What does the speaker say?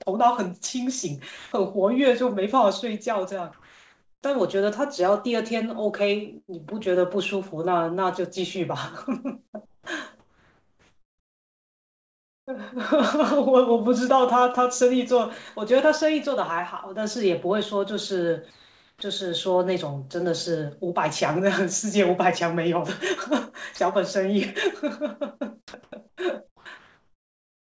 头脑很清醒，很活跃，就没办法睡觉这样。但我觉得他只要第二天 OK，你不觉得不舒服，那那就继续吧。我我不知道他他生意做，我觉得他生意做的还好，但是也不会说就是就是说那种真的是五百强的 世界五百强没有的 小本生意。